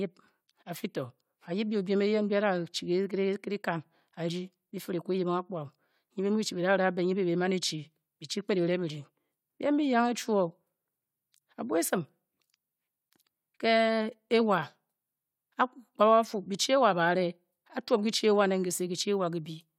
kifi to a yip bo biem eyen bu-a-chi dikan akpuga nee a'mu a-chi are byirying ari afi to akpuga nyi bi mu bi-chi bi da re'abe nyi be man e-chi bire byirying, ábwo esin ke ewa aku kpa-kpa bafu bi chi ewa ba ri ãã chwop kiyichi ewa kyise ki chi ewa kibi